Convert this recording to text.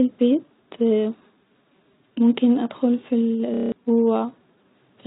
البيت ممكن ادخل في الاسبوع-في